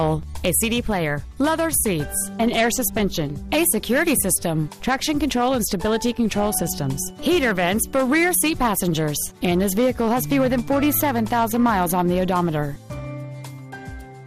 a CD player, leather seats, an air suspension, a security system, traction control and stability control systems, heater vents for rear seat passengers, and this vehicle has fewer than 47,000 miles on the odometer.